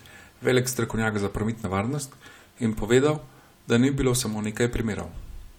velik strokovnjak za prometno varnost, in povedal, da ni bilo samo nekaj primerov.